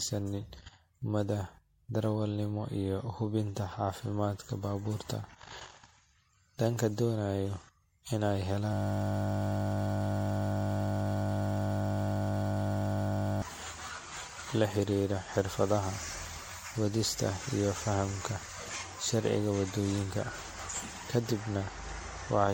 laysimada darawalnimada, iyo hubinta caafimaadka baabuurta. Dadka doonaya in ay helaan la xiriira xirfadaha wadista iyo fahamka sharciga waddooyinka, kadibna waxay